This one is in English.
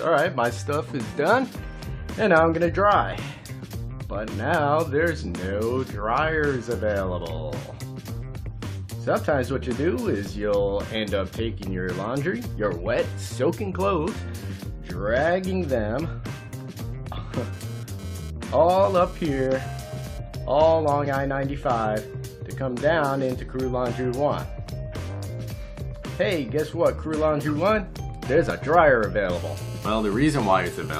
all right, my stuff is done, and now I'm gonna dry but now there's no dryers available. Sometimes what you do is you'll end up taking your laundry, your wet, soaking clothes, dragging them all up here, all along I-95 to come down into Crew Laundry 1. Hey, guess what, Crew Laundry 1? there's a dryer available. Well, the reason why it's